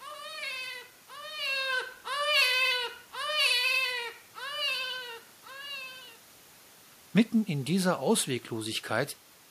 Mitten in dieser Ausweglosigkeit